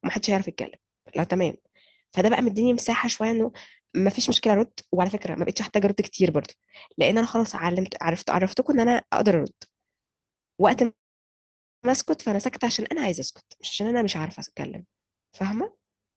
ومحدش هيعرف يتكلم لو تمام فده بقى مديني مساحه شويه انه ما فيش مشكله ارد وعلى فكره ما بقتش احتاج ارد كتير برضه لان انا خلاص علمت عرفت عرفتكم ان انا اقدر ارد وقت ما اسكت فانا ساكته عشان انا عايزه اسكت مش عشان انا مش عارفه اتكلم فاهمه